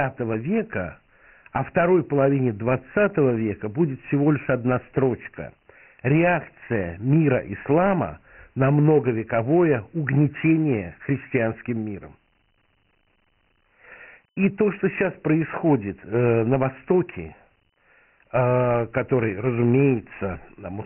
э, века, а второй половине 20 века будет всего лишь одна строчка. Реакция мира ислама на многовековое угнетение христианским миром. И то, что сейчас происходит на Востоке, который, разумеется,